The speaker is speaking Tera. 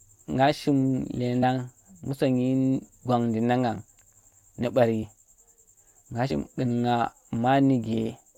nga shim llendang mbu sonnyi gwan ndi nang ngang nu ɓari, nga shim qun nga ma nuge